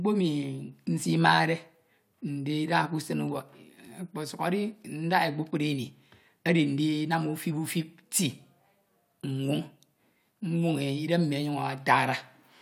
emi nsimade ndida ke usen ubọk ọkpọsuk edi mme nsidaha e kpukpru ini, édi ndinam utip utip tii ñwoñ nwoñ e idem nmi ọnyuñ atana,